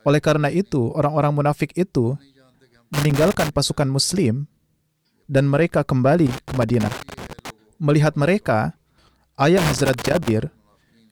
Oleh karena itu, orang-orang munafik itu meninggalkan pasukan muslim dan mereka kembali ke Madinah. Melihat mereka, ayah Hazrat Jabir,